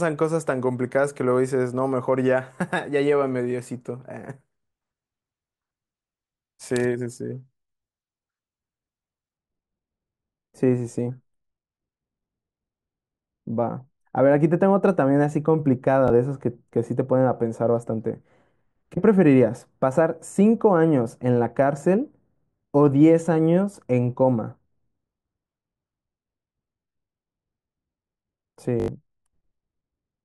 cosas tan complicadas que luego dices, no, mejor ya, ya llévame Diosito. Eh, Sí, sí, sí. Sí, sí, sí, va. A ver, aquí te tengo otra también así complicada, de esas que, que sí te ponen a pensar bastante. ¿Qué preferirías? ¿Pasar cinco años en la cárcel o diez años en coma? Sí,